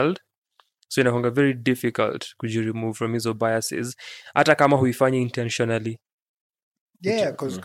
so inakonga very difficult kuji remove from hizo biases hata kama huifanyi intentionally Yeah, because